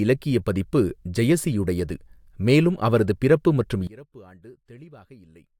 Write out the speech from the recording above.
இலக்கிய பதிப்பு ஜெயசியுடையது, மேலும் அவரது பிறப்பு மற்றும் இறப்பு ஆண்டு தெளிவாக இல்லை.